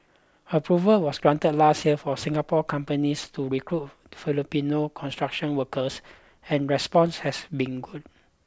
approval was granted last year for Singapore companies to recruit Filipino construction workers and response has been good